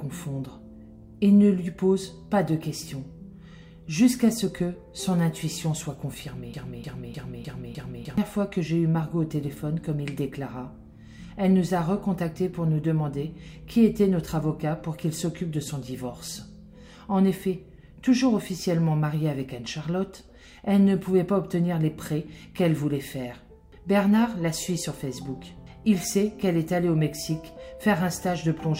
confondre et ne lui pose pas de questions jusqu'à ce que son intuition soit confirmée. dernière fois que j'ai eu Margot au téléphone, comme il déclara, elle nous a recontactés pour nous demander qui était notre avocat pour qu'il s'occupe de son divorce. En effet, toujours officiellement mariée avec Anne-Charlotte, elle ne pouvait pas obtenir les prêts qu'elle voulait faire. Bernard la suit sur Facebook. Il sait qu'elle est allée au Mexique faire un stage de plongée